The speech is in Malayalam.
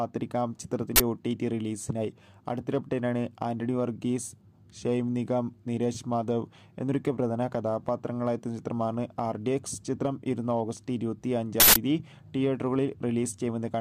കാത്തിരിക്കാം ചിത്രത്തിൻ്റെ ഒ ടി ടി റിലീസിനായി അടുത്തൊരു അപ്ഡേറ്റാണ് ആൻ്റണി വർഗീസ് ഷെയ്ം നിഗം നിരേഷ് മാധവ് എന്നിവരൊക്കെ പ്രധാന കഥാപാത്രങ്ങളായെത്തുന്ന ചിത്രമാണ് ആർ ഡി എക്സ് ചിത്രം ഇരുന്ന ഓഗസ്റ്റ് ഇരുപത്തി അഞ്ചാം തീയതി തിയേറ്ററുകളിൽ റിലീസ് ചെയ്യുമെന്ന്